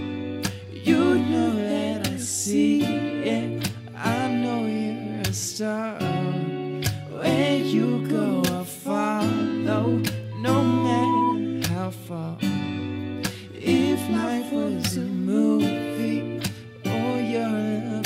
You know that I see it. I know you're a star. Where you go, I follow, no matter how far. If life was a movie, all your love